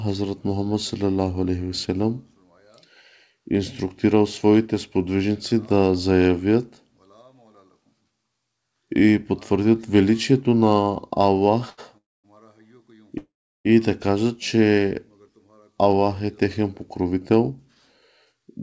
Хазрат Мухаммад саллаху инструктирал своите сподвижници да заявят и потвърдят величието на Аллах и да кажат, че Аллах е техен покровител,